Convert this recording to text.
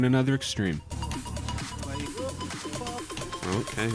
another extreme. Okay, here